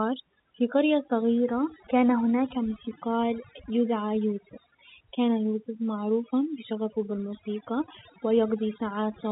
في قرية صغيرة كان هناك موسيقار يدعى يوسف. كان يوسف معروفا بشغفه بالموسيقى ويقضي ساعات